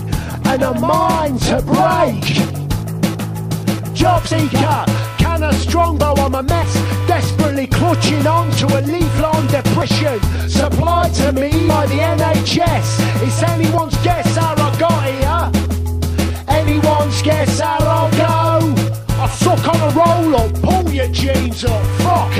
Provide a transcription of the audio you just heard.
and a mind to break job seeker. Can a strongbow, I'm a mess. Desperately clutching on to a leaf depression. Supplied to me by the NHS. It's anyone's guess how I got here. Anyone's guess how I'll go. I suck on a roll or pull your jeans up. Fuck